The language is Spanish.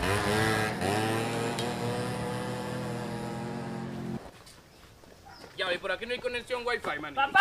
Ya, y por aquí no hay conexión wifi, man. Papá,